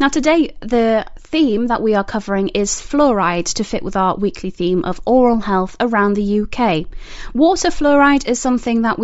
Now, today, the theme that we are covering is fluoride to fit with our weekly theme of oral health around the UK. Water fluoride is something that